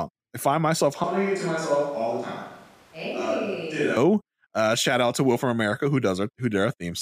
I find myself humming it to myself all the time. Uh, hey. Uh, ditto. Uh, shout out to Will from America who does our, who did our theme